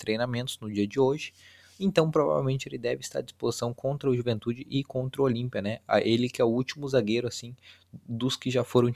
treinamentos no dia de hoje. Então provavelmente ele deve estar à disposição contra o Juventude e contra o Olímpia, né? A ah, ele que é o último zagueiro assim dos que já foram